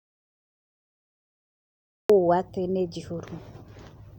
ũũ atĩ nĩ njihoru